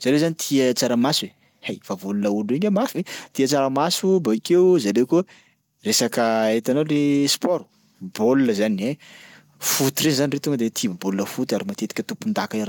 zareo zany tia tsaramaso e. Hay, vavonin'laolo reo nge mafy, tia tsaramaso bakeo zareo koa resaka hitanao le sport baolina zany ein, foot reo zany reo tonga de tia bola foot ary matetika tompondaka